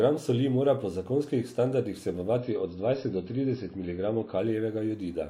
soli mora po zakonskih standardih vsebovati od dvajset do trideset miligramov kalijevega jodida.